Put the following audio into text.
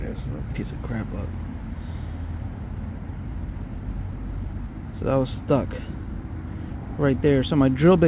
is, a piece of crap up. So that was stuck right there. So my drill bit